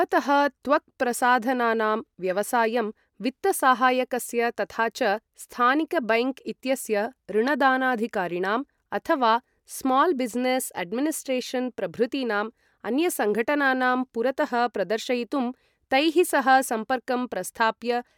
भवतः त्वक्प्रसाधनानां व्यवसायं वित्तसहायकस्य तथा च स्थानिक बैङ्क् इत्यस्य ऋणदानाधिकारिणम् अथ वा स्माल् बिजनेस एडमिनिस्ट्रेशन् प्रभृतीनाम् अन्यसंघटनानां पुरतः प्रदर्शयितुं तैः सह सम्पर्कं प्रस्थाप्य